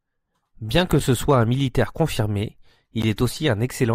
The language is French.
Bien que ce soit un militaire confirmé, il est aussi un excellent